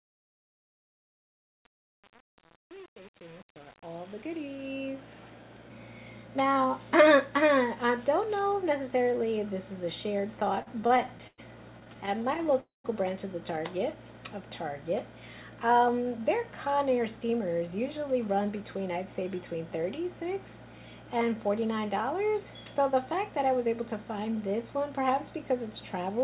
haul, small Target haul as well, so please stay tuned for all the goodies. Now, I don't know necessarily if this is a shared thought, but at my local branch of the Target, of Target, um, their Conair steamers usually run between, I'd say between 36 and $49. So the fact that I was able to find this one, perhaps because it's travel